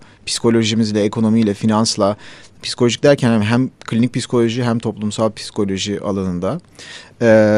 Psikolojimizle, ekonomiyle, finansla psikolojik derken hem klinik psikoloji hem toplumsal psikoloji alanında e,